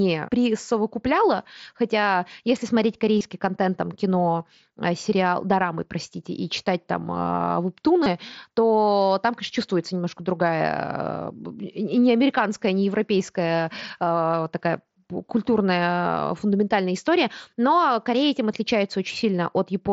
не присовокупляла, хотя если смотреть корейский контент, там, кино, э, сериал, дорамы, простите, и читать там э, вебтуны, то там, конечно, чувствуется немножко другая, э, не американская, не европейская такая культурная фундаментальная история, но Корея этим отличается очень сильно от